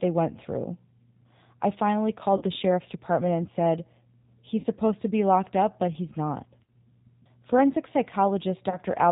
they went through. I finally called the sheriff's department and said, He's supposed to be locked up, but he's not. Forensic psychologist Dr. Albert